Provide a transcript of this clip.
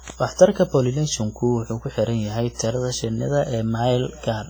Waxtarka pollination-ku waxay ku xiran tahay tirada shinnida ee meel gaar